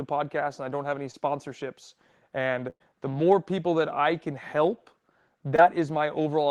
the podcast and I don't have any sponsorships. And the more people that I can help, that is my overall